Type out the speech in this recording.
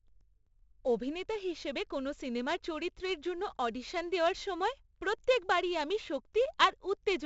অভিনেতা হিসেবে কোনও সিনেমার চরিত্রের জন্য অডিশন দেওয়ার সময় প্রত্যেকবারই আমি শক্তি আর উত্তেজনায়